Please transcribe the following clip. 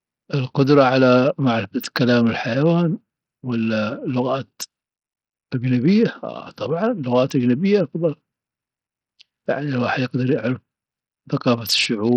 القدرة على معرفة كلام الحيوان والا اللغات الأجنبية؟ طبعا اللغات الأجنبية أفضل. يعني الواحد يعرق ثقافة الشعوب،